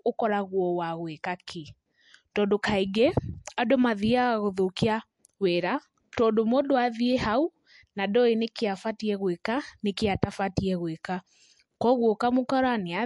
ũkoragwo wa gwĩka kĩ, tondũ kaingĩ andũ mathiaga gũthũkia wĩra tondũ mũndũ athiĩ hau na ndowĩ nĩkĩ abatiĩ gwĩka na nĩkĩ atabatiĩ gwika, koguo ũkamũkora nĩ